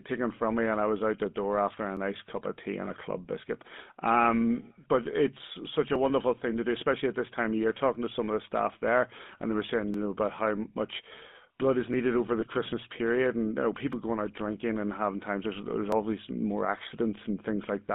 taken from me, and I was out the door after a nice cup of tea and a club biscuit. Um, but it's such a wonderful thing to do, especially at this time of year. Talking to some of the staff there, and they were saying you know about how much blood is needed over the Christmas period, and you know, people going out drinking and having times. There's there's always more accidents and things like